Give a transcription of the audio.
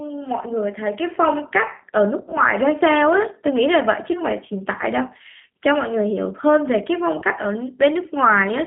mọi người thấy cái phong cách ở nước ngoài ra sao á tôi nghĩ là vậy chứ không phải là truyền tải đâu cho mọi người hiểu hơn về cái phong cách ở bên nước ngoài á